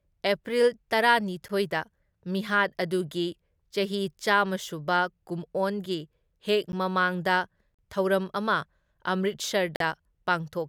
April ꯇꯔꯥꯅꯤꯊꯤꯢꯗ ꯃꯤꯍꯥꯠ ꯑꯗꯨꯒꯤ ꯆꯍꯤ ꯆꯥꯝꯃꯥꯁꯨꯕ ꯀꯨꯝꯑꯣꯟꯒꯤ ꯍꯦꯛ ꯃꯃꯥꯡꯗ ꯊꯧꯔꯝ ꯑꯃ ꯑꯝꯔꯤꯠꯁꯔꯗ ꯄꯥꯡꯊꯣꯛꯈꯤ꯫